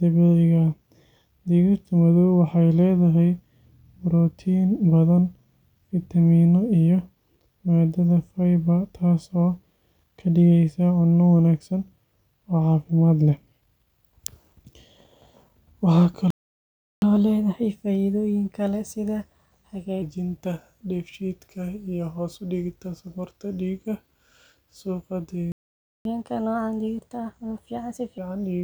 dabiiciga ah. Digirta madow waxay leedahay borotiin badan, fiitamiinno iyo maadada fiber, taas oo ka dhigaysa cunno wanaagsan oo caafimaad leh. Waxay kaloo leedahay faa’iidooyin kale sida hagaajinta dheefshiidka iyo hoos u dhigidda sonkorta dhiigga. Suuqa deegaanka, noocan digirta ah wuu si fiican u iibmaa sababtoo ah dad badan ayaa doorbida. Markaad dooranayso digir, waxaa muhiim ah in aad eegto wax-soosaarka, adkeysiga cudurrada, iyo